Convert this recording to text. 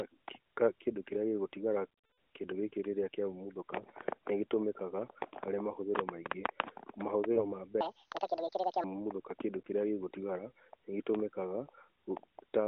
kĩndũ kĩrĩa gĩgũtigara kĩndũ gĩkĩ rĩrĩa kĩamumuthũka nĩ gĩtũmĩkaga harĩ mahũthĩro maingĩ, mahũthĩro na mbere nĩ ta kĩndũ gĩkĩ rĩrĩa kĩamumuthũka kĩndũ kĩrĩa gĩgũtigara nĩ gĩtũmĩkaga ta